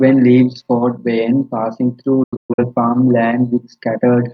then leaves Fort Wayne, passing through rural farm land with scattered